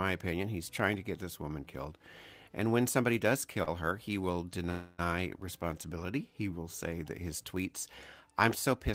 my opinion he's trying to get this woman killed and when somebody does kill her, he will deny responsibility. He will say that his tweets I'm so pissed